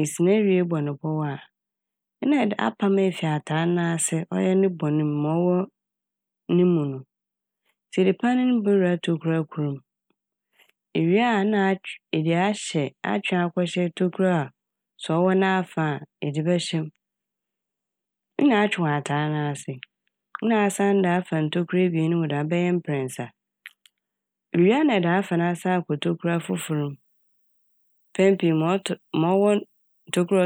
Esina wie bɔ ne pɔw a nna- ede- apam efi atar n'ase ɔyɛ ne bɔn mu, ma ɔwɔ ne mu no. Ntsi edze pandze no bowura tokura kor mu, ewie na atw- ede ahyɛ -atwe akɔhyɛ tokura sɛ ɔwɔ n'afa a edze bɛhyɛ m', nna atwe wɔ atar n'ase na asan de afa ntokura ebien no bɛyɛ mprɛnsa a. Iwie a na ede afa nase akɔ tokura fofor mu, mpɛn pii ma ɔtɔ- ma ɔwɔ tokura